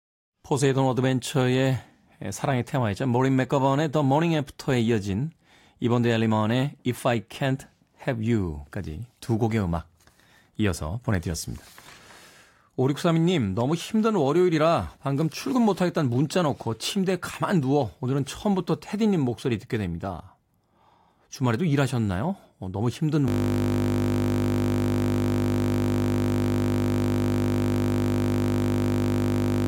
포세이돈 어드벤처의 사랑의 테마이죠. 모린 맥거번의 The Morning After에 이어진 이번 데일리먼의 If I Can't Have You까지 두 곡의 음악 이어서 보내드렸습니다. 5632님, 너무 힘든 월요일이라 방금 출근 못하겠다는 문자 넣고 침대에 가만 누워 오늘은 처음부터 테디님 목소리 듣게 됩니다. 주말에도 일하셨나요? 어, 너무 힘든